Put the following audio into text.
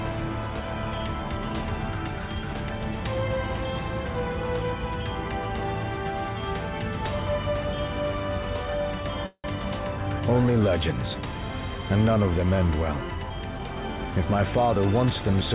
Only legends, and none of them end well. If my father wants them so